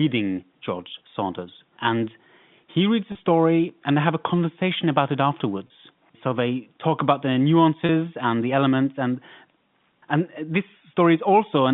reading George Saunders. And he reads the story, and they have a conversation about it afterwards. So they talk about the nuances and the elements and and this story is also an